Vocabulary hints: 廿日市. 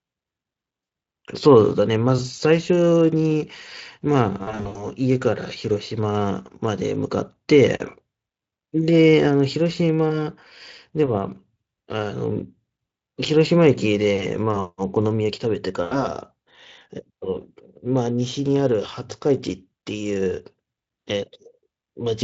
そうだね。まず最初に、まあ、あの、家から広島まで向かって、で、あの、広島では、あの、広島駅で、まあ、お好み焼き食べてから、えっと、まあ、西にある廿日市っていう、間